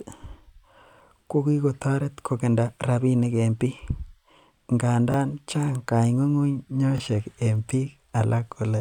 ko kikotoret ko kenda rabinik en biik ngandan chang kongungunyoshek en biik alak kolee